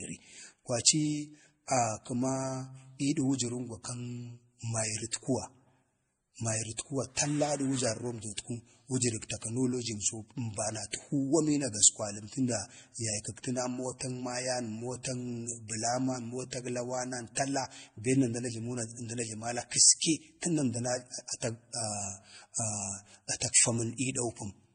kwacii kəma kəma iidən wujərəngwa kən mairitkuwa, mairtitkuwa talla adə wujərromdotku wujərək tekandojimco əmbanata huuwa mina gaskwaləm tunda yaykag təna motak mayam, motən bəlaman, motən lawanan tala ben na əmdan ajləmu na əmdan a jləmala kəske tunda əmdan atak famən eedoo pəm